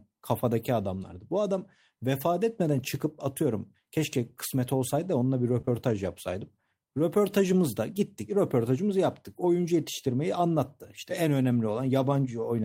kafadaki adamlardı. Bu adam vefat etmeden çıkıp atıyorum keşke kısmet olsaydı onunla bir röportaj yapsaydım. Röportajımızda gittik, röportajımızı yaptık. Oyuncu yetiştirmeyi anlattı. İşte en önemli olan yabancı